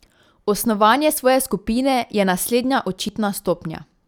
Osnovanje svoje skupine je naslednja očitna stopnja.